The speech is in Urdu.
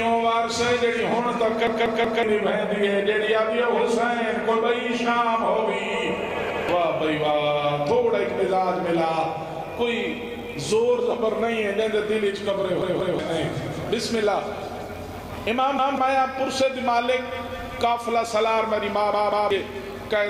وارے سے جیڑی ہون تا قیدہ نہیں بہن دیئے جیڑی آبیا حسین کو بئی شام ہوئی واہ بھئی واہ تھوڑا ایک مزاج ملا کوئی زور زبر نہیں ہے دل دلیج قبر حسین نہیں بسم اللہ امام فرمایا پرسد مالک کافلہ سلار میری ماں بیٹھی ہے قید